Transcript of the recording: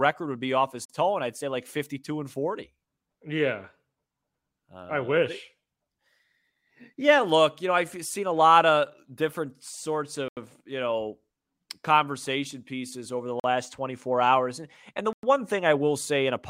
record would be off his tone, I'd say like 52 and 40. Yeah. Uh, I wish. Yeah, look, you know, I've seen a lot of different sorts of, you know, conversation pieces over the last 24 hours. And, and the one thing I will say in a